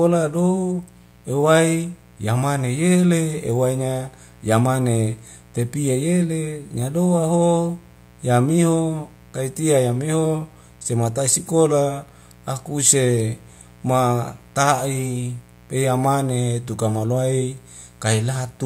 adou ewai yamane yele ewainya yamane tepei ye le nyadoa ho yamiho kaitia yamiho sematai sikola akuse ma ta'i peyamane tuka ma loei kailatu